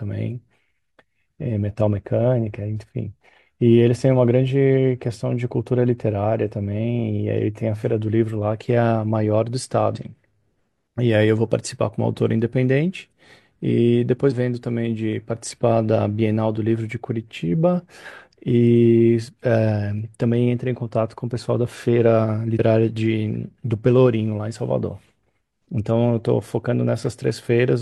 também, é, metal mecânica, enfim. E eles têm uma grande questão de cultura literária também, e aí tem a Feira do Livro lá, que é a maior do estado, assim. E aí eu vou participar como autor independente. E depois vendo também de participar da Bienal do Livro de Curitiba e eh, também entrei em contato com o pessoal da Feira Literária de, do Pelourinho, lá em Salvador. Então eu estou focando nessas três feiras,